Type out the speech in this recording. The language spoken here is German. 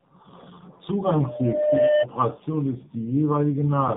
Zugangsweg für diese Operation ist die jeweilige